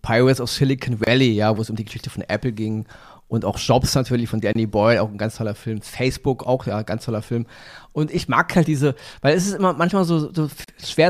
Pirates of Silicon Valley, ja, wo es um die Geschichte von Apple ging und auch Jobs natürlich von Danny Boyle, auch ein ganz toller Film. Facebook auch, ja, ganz toller Film. Und ich mag halt diese, weil es ist immer manchmal so, so schwer